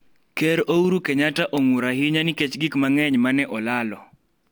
Ker Ouru Kenyatta ong'ur ahinya nikech gik mang'eny mane olalo